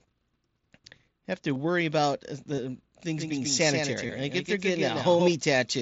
have to worry about the things being sanitary. Like if they're getting a homie tattoo